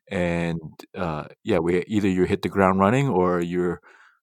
and uh, yeah we either you hit the ground running or you're